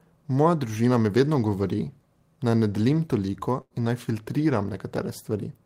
Moja družina mi vedno govori, naj ne delim toliko in naj filtriram nekatere stvari.